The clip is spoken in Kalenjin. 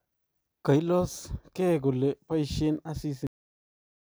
ka ilos kee kole paisien Asis